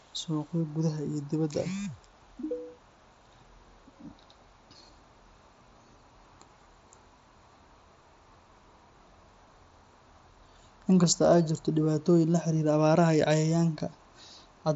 suuqyo gudaha iyo dibadda ah. In kastoo ay jirto dhibaatooyin la xiriira abaaraha iyo cayayaanka,